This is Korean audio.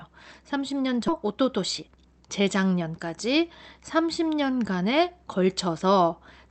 30년 오토토시 재작년까지 30년간에 걸쳐서